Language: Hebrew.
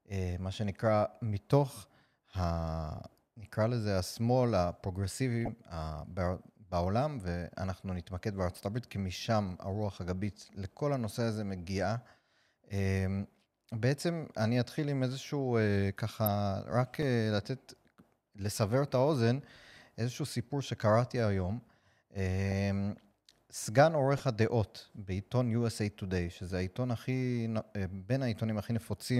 אה, מה שנקרא, מתוך ה... נקרא לזה השמאל הפרוגרסיבי בעולם, ואנחנו נתמקד בארצות הברית, כי משם הרוח הגבית לכל הנושא הזה מגיעה. אה, בעצם אני אתחיל עם איזשהו, אה, ככה, רק אה, לתת, לסבר את האוזן, איזשהו סיפור שקראתי היום. אמ, סגן עורך הדעות בעיתון USA Today, שזה העיתון הכי, אה, בין העיתונים הכי נפוצים,